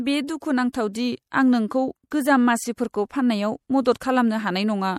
बे दुखुनांथाव दि आं नोंखौ गोजाम मासिफोरखौ फान्नायाव मदद खालामनो हानाय नङा।